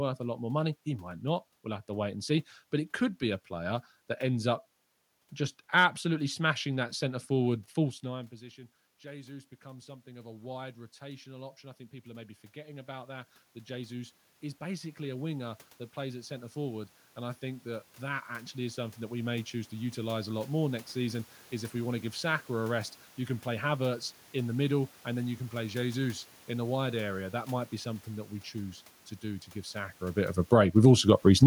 worth a lot more money. He might not. We'll have to wait and see. But it could be a player that ends up just absolutely smashing that centre forward false nine position. Jesus becomes something of a wide rotational option. I think people are maybe forgetting about that. That Jesus is basically a winger that plays at centre forward. And I think that that actually is something that we may choose to utilise a lot more next season. Is if we want to give Saka a rest, you can play Havertz in the middle, and then you can play Jesus in the wide area. That might be something that we choose to do to give Saka a bit of a break. We've also got Reiss